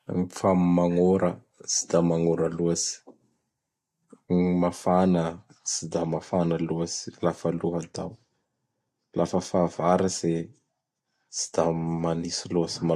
Gn fa magnora tsy da magnora lôtsy. Gn mafana tsy da mafana loatsy lafa lohatao. Lafa fahavaratsy tsy da manitsy lôtsy